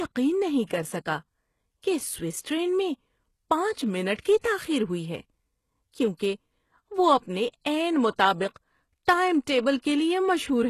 یقین نہیں کر سکا کہ سوئس ٹرین میں پانچ منٹ کی تاخیر ہوئی ہے کیونکہ وہ اپنے عین مطابق ٹائم ٹیبل کے لیے مشہور